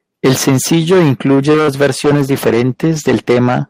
El sencillo incluye dos versiones diferentes del tema